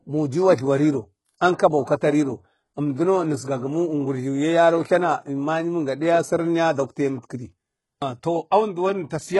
mujiu jluwo riro, ankau ka ta riro emduno wunzgagumu ungurjla yaron jlana mayimin gade ya sirin ya dakte mitkiri a to awun duwan wun tasi